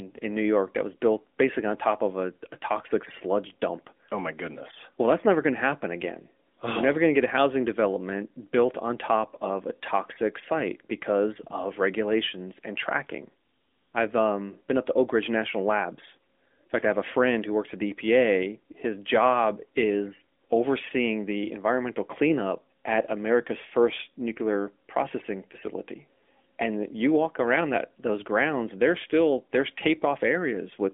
in New York that was built basically on top of a, a toxic sludge dump. Oh my goodness. Well, that's never going to happen again. We're never going to get a housing development built on top of a toxic site because of regulations and tracking. I've um, been up to Oak Ridge National Labs. In fact, I have a friend who works at EPA. His job is overseeing the environmental cleanup at America's first nuclear processing facility. And you walk around that those grounds, there's still there's taped off areas with